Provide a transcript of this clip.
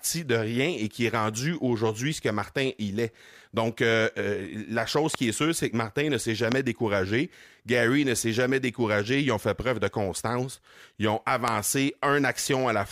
parti de rien et qui est rendu aujourd'hui ce que Martin il est. Donc euh, la chose qui est sûre, c'est que Martin ne s'est jamais découragé. Gary ne s'est jamais découragé. Ils ont fait preuve de constance. Ils ont avancé un action à la